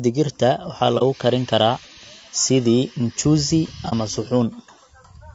digirta waxaa lagu karin karaa sidii mchuzi ama suxuun.